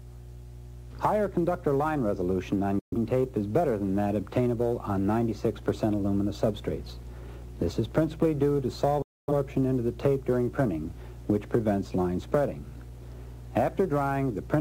Higher conductor line resolution on green tape is better than that obtainable on 96% alumina substrates. This is principally due to solvent absorption into the tape during printing, which prevents line spreading. After drying, the printed